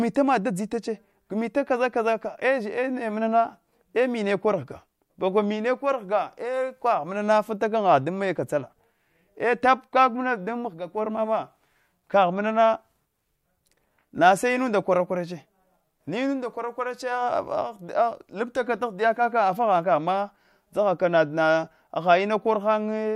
gmita mad ginita kaza kaza ka e naya manna e mine kor ghga bagwa mine kor ghga e kagh minane fanta gharnyagh dammaya katsala e tap kekna dan mghgs kor marma kagh manana nase inunda kwara kwarache na inunda kwara kwarade laftaka dagt diya ka ka afa ghan kaghma dzaka na hahd inunda kwara hanye